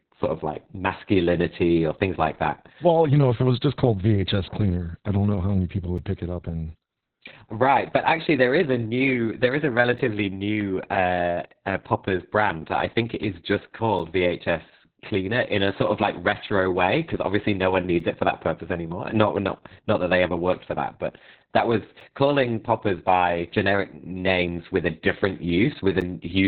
sort of like masculinity or things like that. Well, you know, if it was just called VHS cleaner, I don't know how many people would pick it up and Right, but actually, there is a new, there is a relatively new uh, uh, Poppers brand. I think it is just called VHS Cleaner in a sort of like retro way, because obviously no one needs it for that purpose anymore. Not, not, not that they ever worked for that, but that was calling poppers by generic names with a different use, with a use